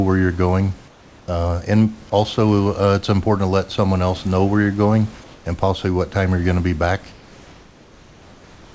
where you're going. Uh, and also, uh, it's important to let someone else know where you're going and possibly what time you're going to be back.